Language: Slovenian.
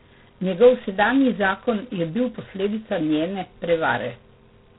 Njegov sedanji zakon je bil posledica njene prevare.